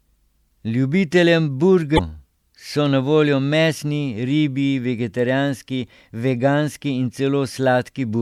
Ljubiteljem burgerjev so na voljo mesni, ribji, vegetarijanski, veganski in celo sladki